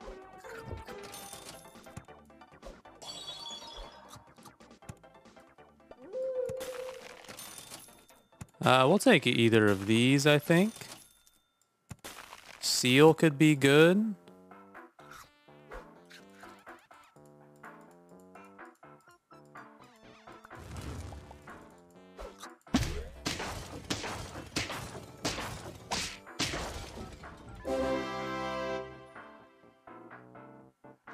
We'll take either of these, I think. Seal could be good.